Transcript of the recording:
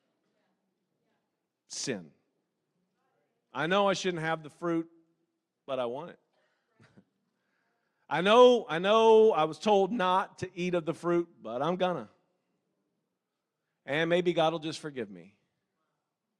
Sin. I know I shouldn't have the fruit but I want it. I know, I know I was told not to eat of the fruit, but I'm gonna. And maybe God will just forgive me.